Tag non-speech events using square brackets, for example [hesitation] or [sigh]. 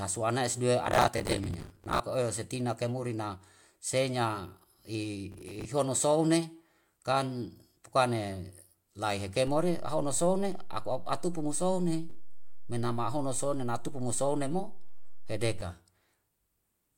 hasuana esdue adate minya. Na ku'eo setina kemuri na senya [hesitation] ihono soune kan pukane lai heke mori ahono sone [hesitation] atupumu soene menama ma ahono soena natupu mo soene mo hedeka.